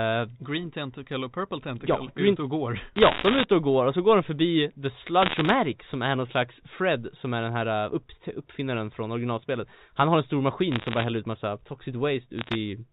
uh, Green Tentacle och Purple Tentacle ja, green... är ute och går Ja, de är ute och går och så går de förbi The Sludge-O-Matic som är någon slags Fred som är den här eh, upp, uppfinnaren från originalspelet Han har en stor maskin som bara häller ut massa toxic waste ute i